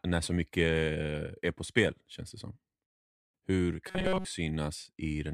när så mycket eh, är på spel, känns det som. Hur kan jag synas i den